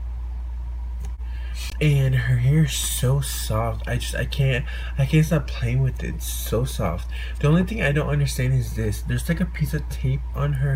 and her hair is so soft i just i can't i can't stop playing with it it's so soft the only thing i don't understand is this there's like a piece of tape on her